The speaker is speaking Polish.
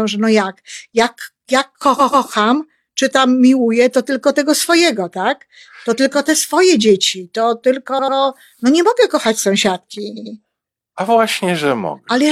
że no jak, jak, jak kocham, czy tam miłuję, to tylko tego swojego, tak? To tylko te swoje dzieci, to tylko, no nie mogę kochać sąsiadki. A właśnie, że mogę. Ale ja